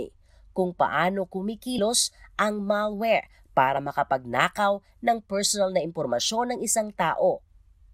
kung paano kumikilos ang malware para makapagnakaw ng personal na impormasyon ng isang tao